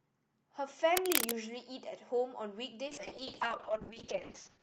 her family usually eat at home on weekdays and eat out on weekends